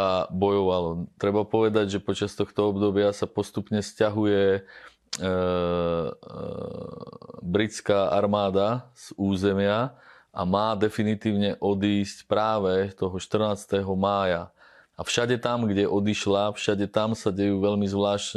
sa bojovalo. Treba povedať, že počas tohto obdobia sa postupne stiahuje e, e, britská armáda z územia a má definitívne odísť práve toho 14. mája. A všade tam, kde odišla, všade tam sa dejú veľmi zvláštne